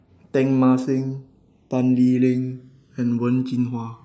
Teng Mah Seng Tan Lee Leng and Wen Jinhua